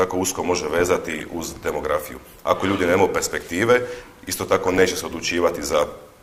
tako usko može vezati uz demografiju. Ako ljudi nemaju perspektive, isto tako neće se odlučivati za